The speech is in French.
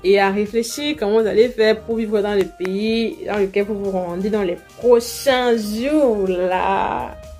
et à réfléchir comment vous allez faire pour vivre dans le pays dans lequel vous vous rendez dans les prochains jours là.